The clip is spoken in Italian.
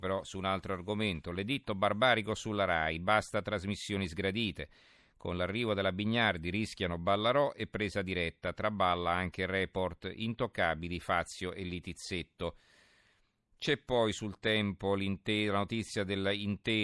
però su un altro argomento l'editto barbarico sulla RAI basta trasmissioni sgradite con l'arrivo della Bignardi rischiano Ballarò e presa diretta traballa anche report intoccabili Fazio e Litizzetto c'è poi sul tempo la notizia dell'intesa,